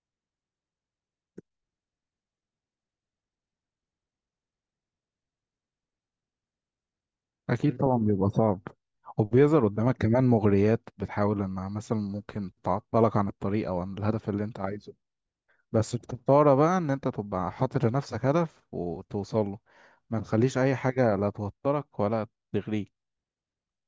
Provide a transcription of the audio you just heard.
أكيد طبعا بيبقى صعب وبيظهر قدامك كمان مغريات بتحاول إنها مثلا ممكن تعطلك عن الطريق أو عن الهدف اللي أنت عايزه بس بتضطر بقى إن أنت تبقى حاطط لنفسك هدف وتوصل له ما تخليش أي حاجة لا توترك ولا تغريك